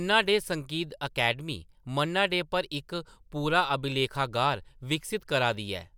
मन्ना डे संगीत अकैडमी मन्ना डे पर इक पूरा अभिलेखागार विकसत करा दी ऐ।